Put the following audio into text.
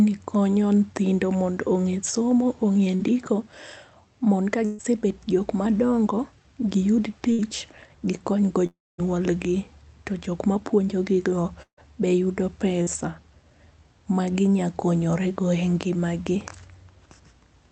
konyo nyithindo mondo ong'e somo ong'e ndiko mond ka gisebet jok madongo giyud tich gikony go jonyuolgi to jokma puonjogi go be yudo pesa ma ginya konyore go e ngima gi.